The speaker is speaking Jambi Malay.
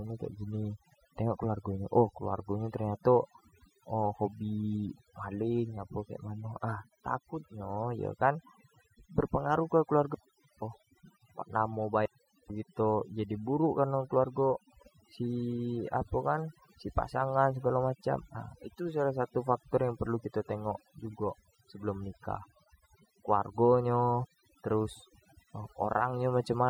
nyo kek gini, tengok keluargo o kelaurgo nyo ternyato hobi maling apo kemano, takut nyo berpengaruh ke keluargo kito, namo baek kito jadi buruk, kareno keluargo si anu kan si pasangan segalo macam nah itu perlu kito tengok jugo sebelum nikah, keluargo nyo terus orang nyo macam